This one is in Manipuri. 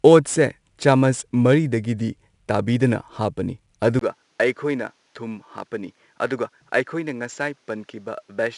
ꯑꯣꯠꯁꯦ ꯆꯥꯃꯁ ꯃꯔꯤꯗꯒꯤꯗꯤ ꯇꯥꯕꯤꯗꯅ ꯍꯥꯞꯄꯅꯤ ꯑꯗꯨꯒ ꯑꯩꯈꯣꯏꯅ ꯊꯨꯝ ꯍꯥꯞꯄꯅꯤ ꯑꯗꯨꯒ ꯑꯩꯈꯣꯏꯅ ꯉꯁꯥꯏ ꯄꯟꯈꯤꯕ